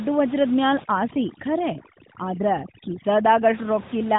ವಜ್ರದ್‌ ಮ್ಯಾಲ್‌ ಆಸಿ ಖರೇ ಆದ್ರ ಕಿಸದಾಗ್‌ ಅಷ್ಟ್‌ ರೊಕ್ಕಿಲ್ಲಾ.